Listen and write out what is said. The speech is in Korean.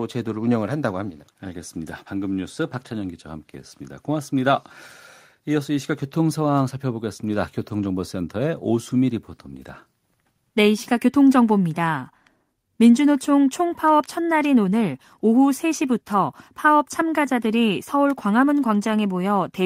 제도를 운영을 한다고 합니다. 알겠습니다. 방금 뉴스 박찬영 기자와 함께했습니다. 고맙습니다. 이어서 이 시각 교통 상황 살펴보겠습니다. 교통정보센터의 오수미 리포터입니다. 네, 이 시각 교통정보입니다. 민주노총 총파업 첫날인 오늘 오후 3시부터 파업 참가자들이 서울 광화문 광장에 모여